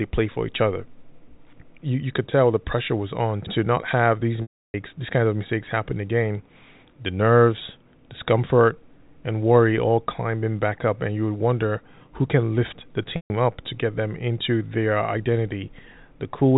play for each other. You, you could tell the pressure was on to not have these mistakes, these kinds of mistakes happen again. The nerves, discomfort, and worry all climbing back up, and you would wonder who can lift the team up to get them into their identity. The cool